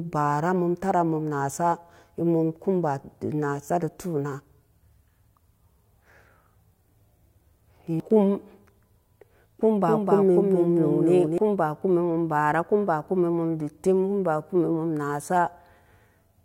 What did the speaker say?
baara mum tura mum na'asa mum kum- ba'a nasa e tu'una mum ba'a kum e mum no'oni kum ba'a kum e mum baana kum ba'a kum e mum dutim kum ba'a kum e mum na'asa